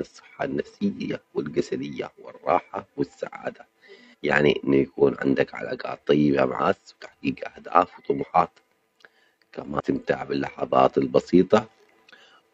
الصحة النفسية والجسدية والراحة والسعادة، يعني إنه يكون عندك علاقات طيبة مع الناس وتحقيق أهداف طموحات كمان الاستمتاع باللحظات البسيطة